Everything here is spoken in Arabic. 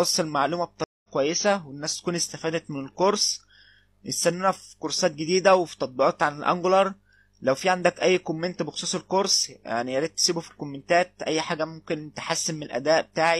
اوصل معلومة بطريقة كويسة والناس تكون استفادت من الكورس استنونا في كورسات جديدة وفي تطبيقات عن الانجولار لو في عندك اي كومنت بخصوص الكورس يعني يا ريت تسيبه في الكومنتات اي حاجه ممكن تحسن من الاداء بتاعي